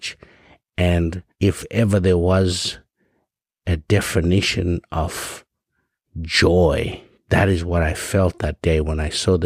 and if ever there was a definition of joy, that is what I felt that day when I saw